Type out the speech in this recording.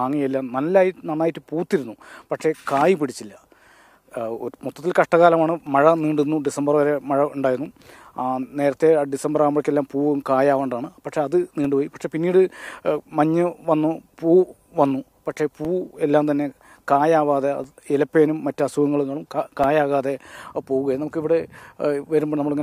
മാങ്ങയെല്ലാം നല്ലായി നന്നായിട്ട് പൂത്തിരുന്നു പക്ഷേ കായ് പിടിച്ചില്ല മൊത്തത്തിൽ കഷ്ടകാലമാണ് മഴ നീണ്ടുന്നു ഡിസംബർ വരെ മഴ ഉണ്ടായിരുന്നു നേരത്തെ ഡിസംബർ ആകുമ്പോഴേക്കെല്ലാം പൂവും കായാവേണ്ടതാണ് പക്ഷേ അത് നീണ്ടുപോയി പക്ഷേ പിന്നീട് മഞ്ഞ് വന്നു പൂ വന്നു പക്ഷേ പൂ എല്ലാം തന്നെ കായാവാതെ ഇലപ്പേനും മറ്റ് അസുഖങ്ങളും കായാകാതെ പോവുകയും നമുക്കിവിടെ വരുമ്പോൾ നമ്മളിങ്ങനെ